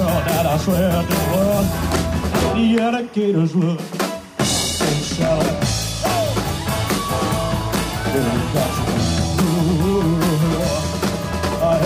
girl that I swear to the world the alligators look and shout oh!